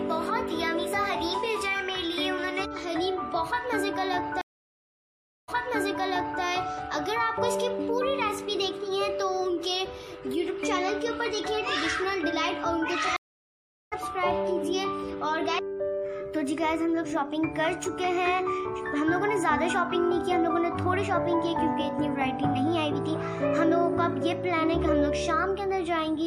बहुत मज़े का लगता है अगर आपको इसकी पूरी रेसिपी देखनी है तो उनके यूट्यूब चैनल के ऊपर देखिए ट्रेडिशनल डिलाइट और उनके चैनल सब्सक्राइब कीजिए और गैस तो जी गैस हम लोग शॉपिंग कर चुके हैं हम लोगों ने ज़्यादा शॉपिंग नहीं की हम लोगों ने थोड़ी शॉपिंग की क्योंकि इतनी वैरायटी नहीं आई हुई थी हम लोगों का अब ये प्लान है कि हम लोग शाम के अंदर जाएंगे